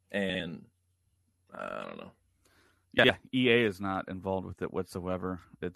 and I don't know. Yeah, EA is not involved with it whatsoever. It's